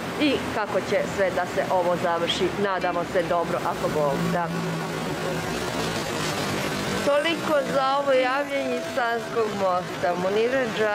i kako će sve da se ovo završi. Nadamo se dobro, ako Bog da. Toliko za ovo javljanje Sanskog mosta. Munira